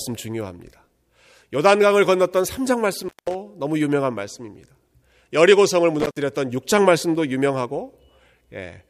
중요합니다. 요단강을 건넜던 3장 말씀도 너무 유명한 말씀입니다. 여리고성을 무너뜨렸던 6장 말씀도 유명하고 예,